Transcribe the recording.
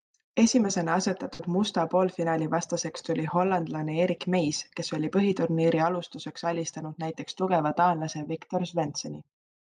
Esimesena asetatud Musta poolfinaalivastaseks tuli hollandlane Erik Meijs, kes oli põhiturniiri alustuseks alistanud näiteks tugeva taanlase Victor Svendseni.